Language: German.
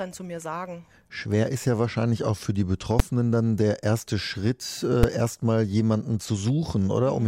dann zu mir sagen. Schwer ist ja wahrscheinlich auch für die Betroffenen dann der erste Schritt, äh, erstmal jemanden zu suchen oder um